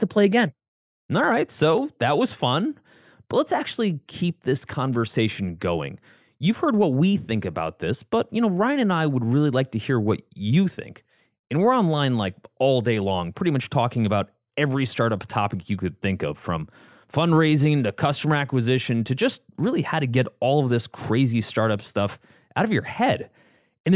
to play again? All right. So that was fun. But let's actually keep this conversation going. You've heard what we think about this, but you know, Ryan and I would really like to hear what you think. And we're online like all day long, pretty much talking about every startup topic you could think of from fundraising to customer acquisition to just really how to get all of this crazy startup stuff out of your head. And